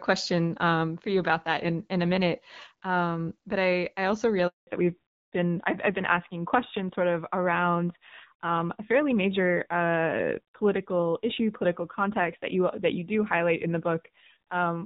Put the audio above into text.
question um, for you about that in, in a minute. Um, but I, I also realize that we've been I've, I've, been asking questions sort of around um, a fairly major uh, political issue, political context that you that you do highlight in the book, um,